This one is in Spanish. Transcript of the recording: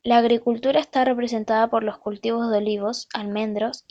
La agricultura está representada por los cultivos de olivos, almendros y